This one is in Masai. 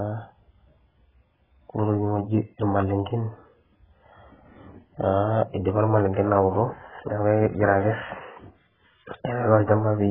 kulo tokitin ooji irmaleng'en naa idipa irmaleng'en aoto, neeku egira akes aitayu tolchamba peyie